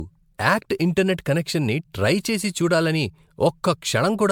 act internet కనెక్షన్ని try చేసి చూడాలని ఒక్క క్షణం కూడా